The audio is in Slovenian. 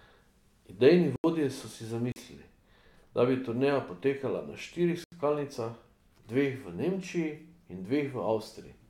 Idejni vodje so si zamislili, da bi turneja potekala na štirih skakalnicah, dveh v Nemčiji in dveh v Avstriji.